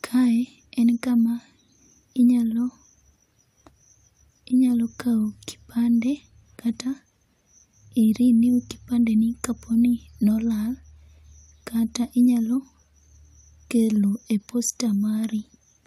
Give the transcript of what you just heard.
Kae en kama inyalo inyalo kao kipande kata i renew kipande ni kaponi ne olal kata inyalo kelo e posta mari